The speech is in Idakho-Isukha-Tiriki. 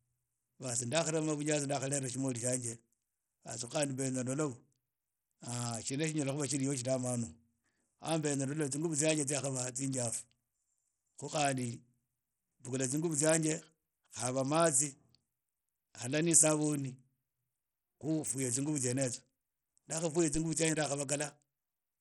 baas ndakharema bunyasi nda kha lerha shimori shyange haas khandi khu mbenza ndola shina shinyalaa khuba hoo shiri shidamanu aah mbenza ndola tsingubu tsange tsiri tsinjafu khu khandi mbukhula tsingubu tsange khaba matsi haala ne isabuni khu fuya tsinguvu tsene itso ndakhafuya tsingubu tsene